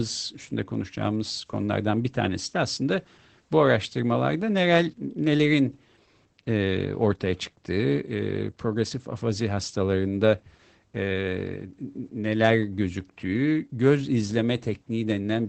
üstünde konuşacağımız konulardan bir tanesi de aslında bu araştırmalarda nerel, nelerin e, ortaya çıktığı, e, progresif afazi hastalarında e, neler gözüktüğü, göz izleme tekniği denilen